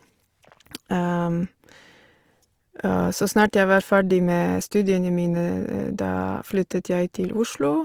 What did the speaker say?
Og så snart jeg var ferdig med studiene mine, da flyttet jeg til Oslo.